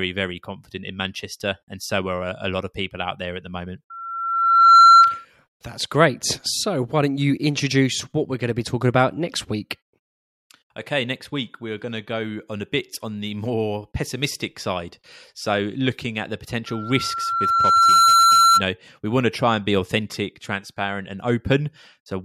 very confident in Manchester, and so are a, a lot of people out there at the moment. That's great. So, why don't you introduce what we're going to be talking about next week? Okay, next week we are going to go on a bit on the more pessimistic side. So, looking at the potential risks with property investment. You know, we want to try and be authentic, transparent, and open. So,